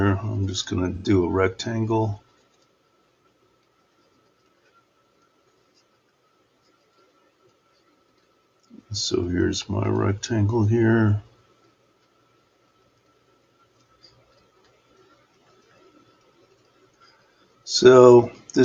I'm just going to do a rectangle. So here's my rectangle here. So this